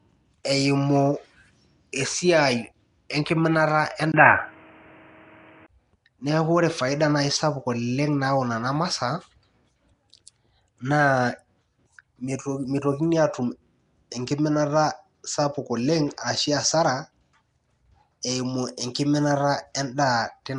eimu esiai enkiminata endaa neaku ore faida sapuk oleng nayau nona masaa na mitokini atum enkiminata sapuk oleng ashu asara eimu enkiminata endaa